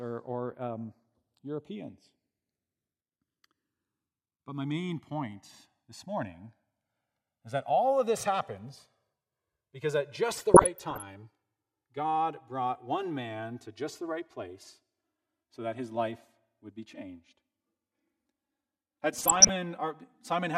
or, or um, Europeans. But my main point this morning is that all of this happens because at just the right time, God brought one man to just the right place so that his life would be changed. Had Simon, uh, Simon